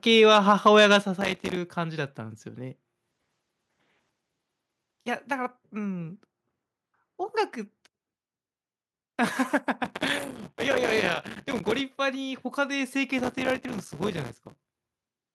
計は母親が支えてる感じだったんですよね。いや、だから、うん、音楽 いやいやいや、でもご立派に他で生計立てられてるのすごいじゃないですか。